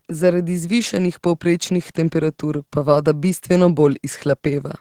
Zaradi zvišanih povprečnih temperatur pa voda bistveno bolj izhlapeva.